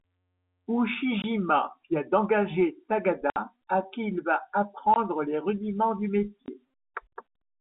Ushijima vient d’engager Takada à qui il va apprendre les rudiments du métier.